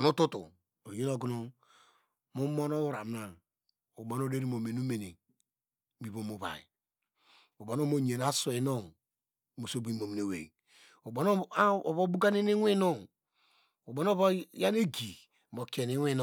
tutu oyiokonu mumon ovram nu obow nu oderi mumene omeni mo ovu ovai obaw nu ovumo yan aswei nu mu sogbo imominewei obow nu ova bokanan iwinu obaw nu ova yan egi mukie iwei nu